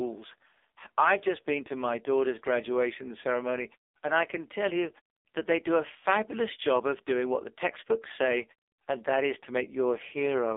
I've just been to my daughter's graduation ceremony, and I can tell you that they do a fabulous job of doing what the textbooks say, and that is to make your hero